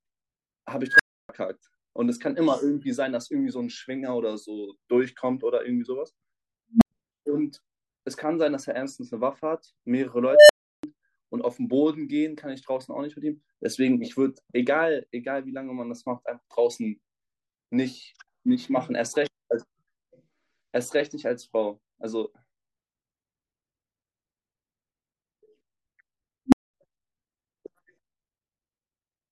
habe ich verkackt. Und es kann immer irgendwie sein, dass irgendwie so ein Schwinger oder so durchkommt oder irgendwie sowas. Und es kann sein, dass er ernstens eine Waffe hat, mehrere sind und auf den Boden gehen kann ich draußen auch nicht mit ihm. Deswegen, ich würde, egal, egal wie lange man das macht, einfach draußen nicht, nicht machen. Erst recht, als- erst recht nicht als Frau. Also,